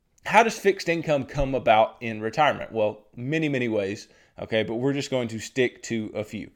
how does fixed income come about in retirement? Well, many, many ways. Okay. But we're just going to stick to a few.